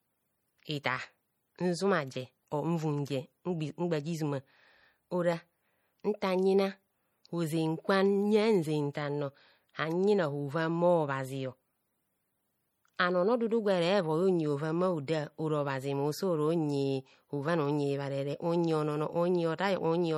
nkpohitar nzumaja or nvum je mgbaje izuma or a ntan yina ozen kwa nyen zen tanor anyina hovan bha obhazi an ono dudu gwere voi unyi hovan bhoda ora obhazi mo so runyi ovan unyi hibharere unyi ononor unyi ononor unyi hotaio unyi